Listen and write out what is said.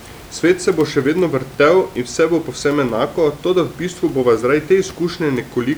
Svet se bo še vedno vrtel in vse bo povsem enako, toda v bistvu bova zaradi te izkušnje nekoliko